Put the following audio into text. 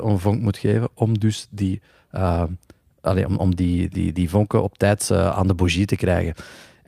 een vonk moet geven om dus die, uh, om, om, die, die, die vonken op tijd eh, aan de bougie te krijgen.